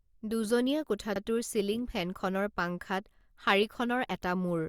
দুজনীয়া কোঠাটোৰ চিলিঙ ফেনখনৰ পাঙ্খাত শাৰীখনৰ এটা মুৰ